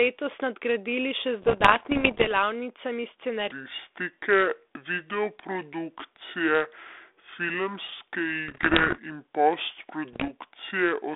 letos nadgradili še z dodatnimi delavnicami scenaristike, videoprodukcije, filmske igre in postprodukcije